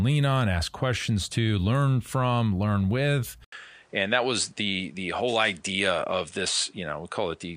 lean on, ask questions to, learn from, learn with. And that was the the whole idea of this, you know, we call it the